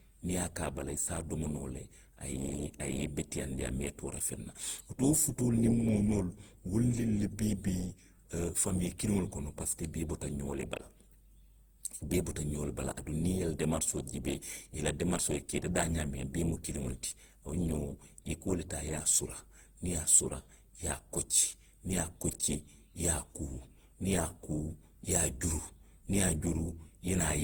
niŋ i ye a ke a bala, i se a domo noo le, a ye, a ye i beteyaandi, a maŋ i toora feŋ na. Woto wo futoolu niŋ moonoolu, wolu le le bee be, oo, famii kono parisiko i bee boto ňoo le bala. I bee bota ňoo le bala, aduŋ niŋ i ye i la demarisoo jiibee, i la demarisoo, i ka i daadaa ňaamiŋ. a bee mu kiliŋo le ti. Wo ňoo i ka wo le taa i ye a sura, niŋ i ye a sura, i ye a kocci, niŋ i ye a kocci, i ye a kuu. niŋ i ye a kuu, i ye a juruu, niŋ i ye a juruu, i ye naa a